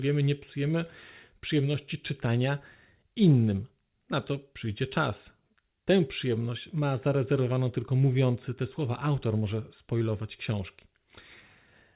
nie psujemy przyjemności czytania innym. Na to przyjdzie czas. Tę przyjemność ma zarezerwowaną tylko mówiący te słowa. Autor może spoilować książki.